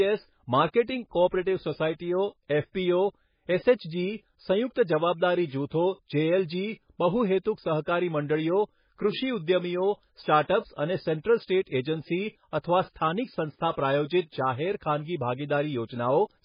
marketing cooperative સોસાયટીઓ, FPO, SHG, સંયુક્ત જવાબદારી જૂથો જેએલજી, બહુહેતુક સહકારી મંડળીઓ, કૃષિ ઉદ્યમીઓ, સ્ટાર્ટઅપ્સ અને સેન્ટ્રલ સ્ટેટ એજન્સી અથવા સ્થાનિક સંસ્થા પ્રાયોજિત જાહેર ખાનગી ભાગીદારી યોજનાઓ